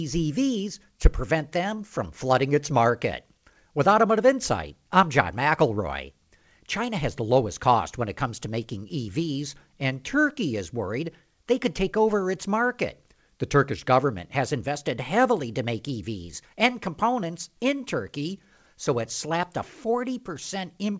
EVs to prevent them from flooding its market. With Autoline Insight, I'm John McElroy. China has the lowest cost when it comes to making EVs, and Turkey is worried they could take over its market. The Turkish government has invested heavily to make EVs and components in Turkey, so it slapped a 40%